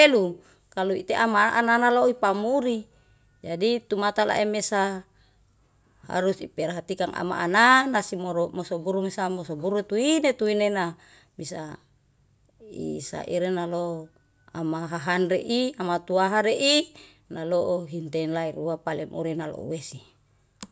nahelu, kalu ite ama ana-ana loi pamuri. Jadi tumata lae mesa harus iperhatikan ama ana nasi moru mosuburu mesa, moso buru tuwine- tuwine na bisa i saire nalo ama hahan re i, ama tuaha re i, nalo o hinaten lae rua pale murenal uwehse.